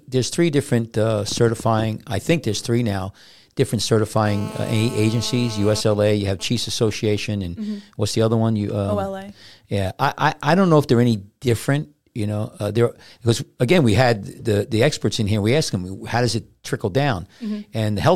there's three different uh, certifying i think there's three now different certifying uh, agencies, USLA, you have Chiefs Association, and mm-hmm. what's the other one? You um, OLA. Yeah, I, I, I don't know if they're any different. You know, uh, there because again, we had the the experts in here. We asked them, how does it trickle down? Mm-hmm. And the health